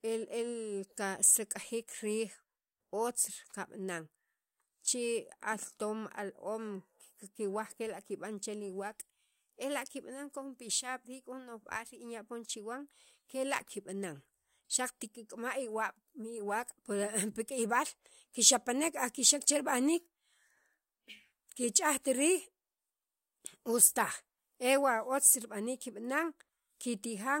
el el kasaq'jik riij otz kab'anan chi al toom al oom kiwaj kela' kib'an chiran li waak' ela' kib'anan k'o jun pixaab' rii' k'o jun no'jb'aal rii' kinya poon chiwan kela' kinb'anan xaqt kikpama' iwaak' pi pi k'iyb'al kixapanek a kixxaq che rib'aniik kich'ajt riij us taj ewa' otz rib'aniik kib'anan kirtijan